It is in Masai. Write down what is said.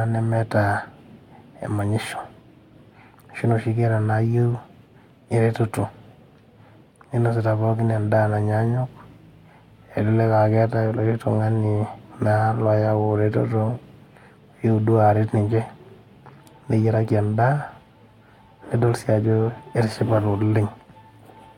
nemeeta emanyisho ashu inoshi kera nayieu eretoto neinosita pookin endaa nanyaanyuk elelek aa keeta orkiti tung'ani naa loyau eretoto oyewuo duo aret ninche neyiaraki endaa naidol sii ajo etishipate oleng